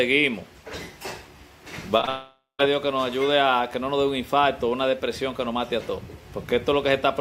seguimos. Vamos a Dios que nos ayude a que no nos dé un infarto, una depresión que nos mate a todos. Porque esto es lo que se está,